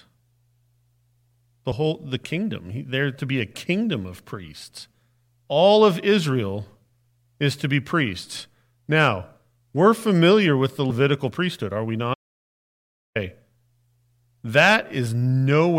the whole the kingdom. He, there to be a kingdom of priests. All of Israel is to be priests. Now, we're familiar with the Levitical priesthood, are we not? Okay. That is nowhere